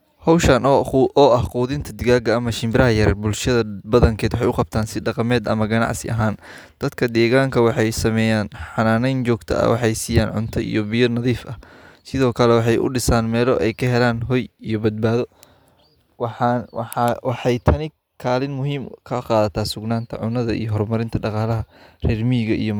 Hawshaan oo ah oo ah quudinta digaga ama shimbra yar bulshada badankood waxay u qabtaan si dhaqameed ama ganacsi ahaan. Dadka dheegaanka waxay sameeyaan xanaanayn joogto ah, waxay siiyaan cunto iyo biyo nadiif ah. Sidoo kale waxay u dhisaan meelo ay ka helaa hoy iyo badbaado. Waxaan, waxa, waxay tanikaalin muhiim ka qaadata sugnaanta cunnada iyo horumarinta dhaqaalaha, reer miyiga iyo